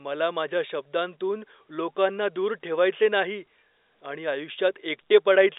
मला माझ्या शब्दांतून लोकांना दूर ठेवायचे नाही आणि आयुष्यात एकटे पडायचे